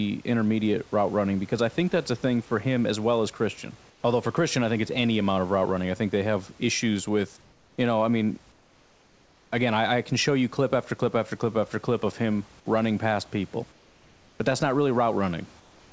intermediate route running because I think that's a thing for him as well as Christian. Although for Christian, I think it's any amount of route running. I think they have issues with, you know, I mean, again, I, I can show you clip after clip after clip after clip of him running past people, but that's not really route running.